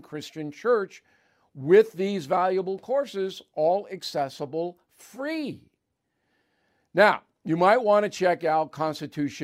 Christian church with these valuable courses, all accessible free. Now, you might want to check out Constitution